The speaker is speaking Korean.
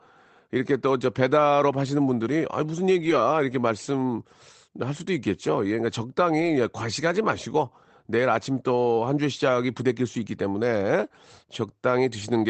이렇게 또저 배달업 하시는 분들이 아, 무슨 얘기야? 이렇게 말씀 할 수도 있겠죠. 예, 그러니까 적당히 예, 과식하지 마시고 내일 아침 또 한 주의 시작이 부대낄 수 있기 때문에 적당히 드시는 게